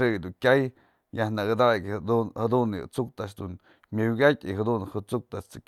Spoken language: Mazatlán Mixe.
du kyay, yaj nëkëdakë jedun jadun yë tsu'uktë a'ax jedun mya jukyatë jadun je tsu'uktë